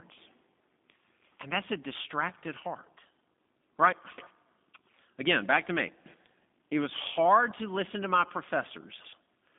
And that's a distracted heart, right? Again, back to me. It was hard to listen to my professors